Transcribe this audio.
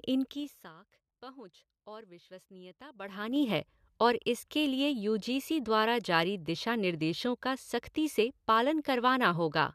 इनकी साख, पंहुच और विश्वसनीयता बढ़ानी है और इसके लिए यू जी सी द्वारा जारी दिशा निर्देशों का सख्ती से पालन करवाना होगा।